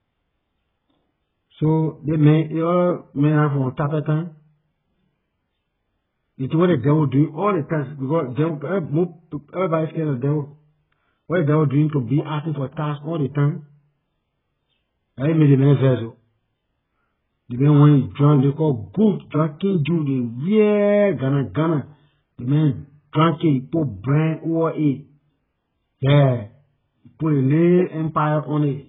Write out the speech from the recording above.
so dis man- dis orda man nah from tappitta ley tin wer devil doing all ley time becor devil every body scarelor devil what ley devil doing to be asking for tax all ley time dah aay make ley man vex oh ley man went and drank liquor good drank kin juice dey real gana- gana ley man drank it he put brand over it, yeah, he put his ley empire on it